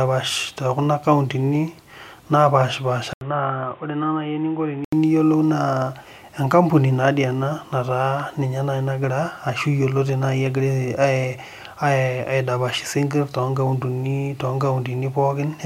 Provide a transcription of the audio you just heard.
aidapash tekuna kauntini napashipaasha naore eniko na enkampuni ena nagira ashu aidapash isinkir to kautini pokki